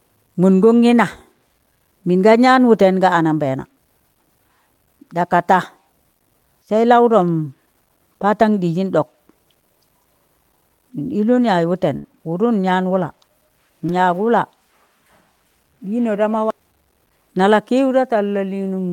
Mọngọn gị na mịngan yaan wụtẹn ga ananbẹẹna ɗaga ta sai laụdọm patan ɗịzịn ɗọk n'ịllụn yaaz wụtẹn, pụụdụn nyaan wụla, nyaag wụla ɗịnnọ da ma na lakịwụ da tal lalịịnụm